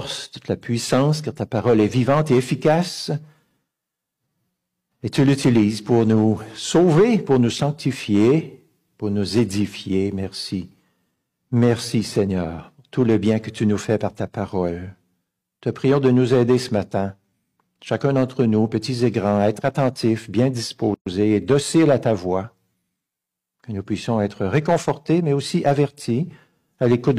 force, toute la puissance, car ta parole est vivante et efficace et tu l'utilises pour nous sauver, pour nous sanctifier, pour nous édifier. Merci. Merci Seigneur pour tout le bien que tu nous fais par ta parole. Te prions de nous aider ce matin, chacun d'entre nous, petits et grands, à être attentifs, bien disposés et dociles à ta voix, que nous puissions être réconfortés, mais aussi avertis à l'écoute